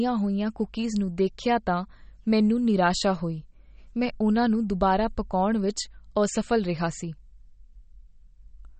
ਹੋਈਆਂ ਕੂਕੀਜ਼ ਨੂੰ ਦੇਖਿਆ ਤਾਂ ਮੈਨੂੰ ਨਿਰਾਸ਼ਾ ਹੋਈ । ਮੈਂ ਉਨ੍ਹਾਂ ਨੂੰ ਦੁਬਾਰਾ ਪਕਾਉਣ ਵਿੱਚ ਅਸਫ਼ਲ ਰਿਹਾ ਸੀ।